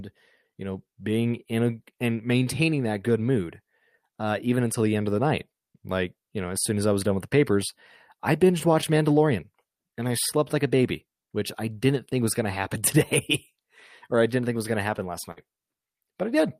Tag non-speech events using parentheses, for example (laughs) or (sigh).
you know being in a and maintaining that good mood uh, even until the end of the night. Like you know, as soon as I was done with the papers, I binge watched Mandalorian and I slept like a baby, which I didn't think was going to happen (laughs) today, or I didn't think was going to happen last night, but I did.